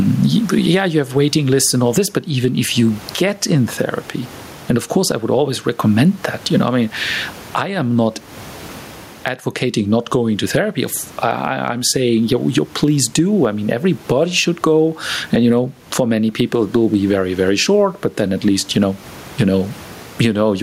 yeah, you have waiting lists and all this, but even if you get in therapy, and of course, I would always recommend that. You know, I mean, I am not advocating not going to therapy. I, am saying, you please do. I mean, everybody should go. And you know, for many people, it will be very, very short. But then at least you know, you know, you know, you